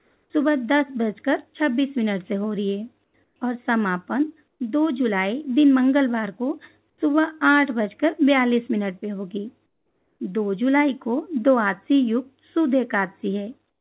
सुबह दस बजकर छब्बीस मिनट से हो रही है और समापन दो जुलाई दिन मंगलवार को सुबह आठ बजकर बयालीस मिनट पे होगी दो जुलाई को द्वादशी युक्त सुध एकादशी है